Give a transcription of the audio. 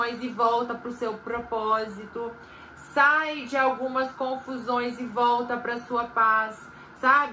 e volta para o seu propósito, sai de algumas confusões e volta para sua paz, sabe?